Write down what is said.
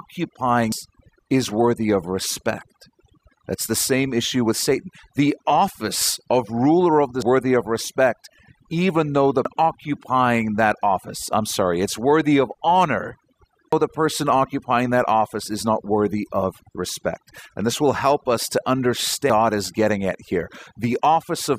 occupying is worthy of respect. That's the same issue with Satan. The office of ruler of this worthy of respect, even though the occupying that office, I'm sorry, it's worthy of honor though the person occupying that office is not worthy of respect. And this will help us to understand God is getting at here. The office of